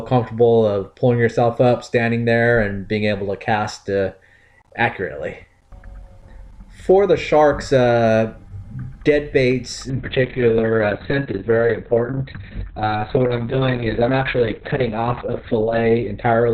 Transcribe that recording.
comfortable of pulling yourself up, standing there, and being able to cast uh, accurately. For the sharks, uh, dead baits in particular, uh, scent is very important. Uh, so what I'm doing is I'm actually cutting off a fillet entirely